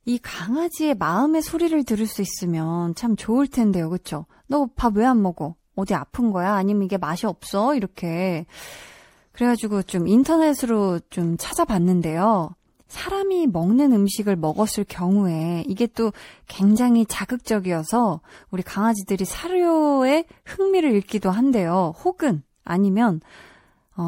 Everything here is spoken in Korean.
이 강아지의 마음의 소리를 들을 수 있으면 참 좋을 텐데요. 그쵸? 너 밥 왜 안 먹어? 어디 아픈 거야? 아니면 이게 맛이 없어? 이렇게. 그래가지고 좀 인터넷으로 좀 찾아봤는데요. 사람이 먹는 음식을 먹었을 경우에 이게 또 굉장히 자극적이어서 우리 강아지들이 사료에 흥미를 잃기도 한데요. 혹은 아니면